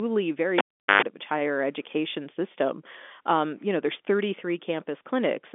duly very of its higher education system. Um, you know, there's 33 campus clinics,